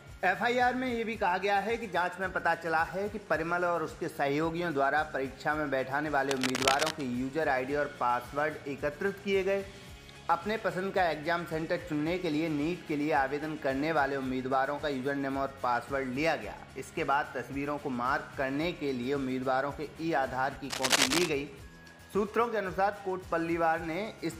FIR में ये भी कहा गया है कि जांच में पता चला है कि परिमल और उसके सहयोगियों द्वारा परीक्षा में बैठाने वाले उम्मीदवारों के यूजर आईडी और पासवर्ड एकत्रित किए गए अपने पसंद का एग्जाम सेंटर चुनने के लिए नीट के लिए आवेदन करने वाले उम्मीदवारों का यूजर नेम और पासवर्ड लिया गया इसके बाद तस्वीरों को मार्क करने के लिए उम्मीदवारों के ई आधार की कॉपी ली गई सूत्रों के अनुसार कोट पल्लीवार ने इस